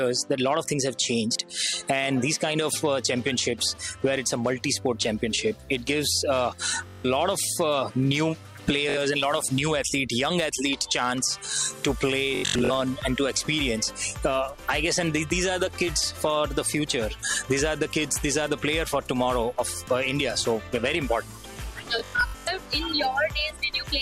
years that a lot of things have changed and these kind of uh, championships where it's a multi-sport championship it gives a uh, lot of uh, new players and a lot of new athlete young athlete chance to play to learn and to experience uh, i guess and th- these are the kids for the future these are the kids these are the player for tomorrow of uh, india so they're very important Sir, So, in your days, did you play